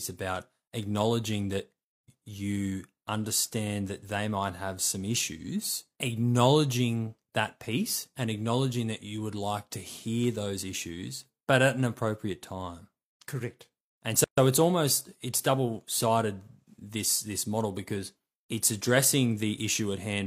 about acknowledging that you understand that they might have some issues, acknowledging that piece and acknowledging that you would like to hear those issues, but at an appropriate time. Correct. And so it's almost it's double sided this this model because it's addressing the issue at hand